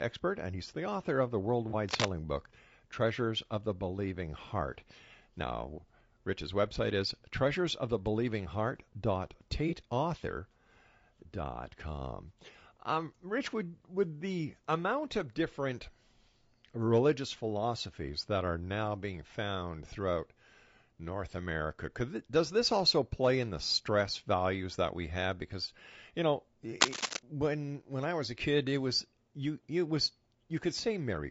expert, and he's the author of the worldwide selling book, Treasures of the Believing Heart. Now, Rich's website is treasuresofthebelievingheart.tateauthor.com. Um, Rich, would, would the amount of different religious philosophies that are now being found throughout North America. Could, does this also play in the stress values that we have? Because, you know, it, when when I was a kid, it was you it was you could say Merry